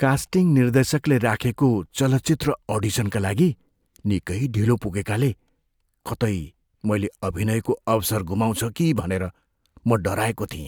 Casting निर्देशकले राखेको चलचित्र अडिसनका लागि निकै ढिलो पुगेकाले कतै मैले अभिनयको अवसर गुमाउँछु कि भनेर म डराएको थिएँ।